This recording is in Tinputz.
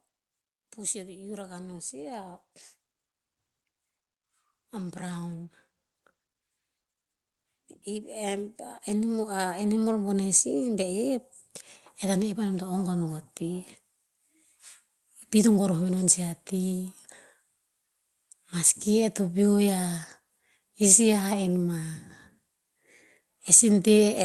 pusi eo to iu rakah no sih a, a brown a enamor bone sih re ep, e ta antoen ep anom to o gotgot pit. Pi to goroh menon sih a ti. Maski e to veo yiah, i si hah en mah. E si de,